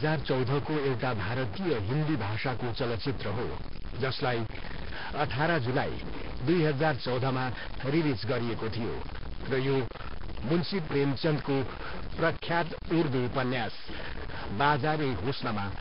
चौधको एउटा भारतीय हिन्दी भाषाको चलचित्र हो, जसलाई अठार जुलाई, दुई हजार चौधमा रिलिज गरिएको थियो र यो मुन्शी प्रेमचन्दको प्रख्यात उर्दू उपन्यास बजार ए हुस्नमा